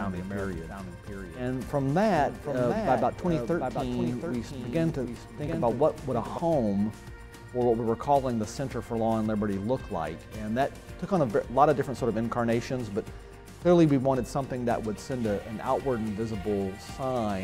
the American founding period. And from that, uh, by about 2013, we began to think about what would a home or what we were calling the Center for Law and Liberty look like. And that took on a lot of different sort of incarnations, but Clearly, we wanted something that would send a, an outward and visible sign